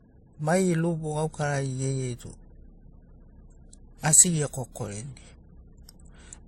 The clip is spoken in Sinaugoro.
Mai lubu gaukarari geriai tu asi ekokoreni